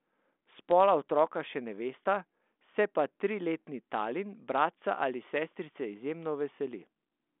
Spola otroka še ne vesta, se pa triletni Talin bratca ali sestrice izjemno veseli.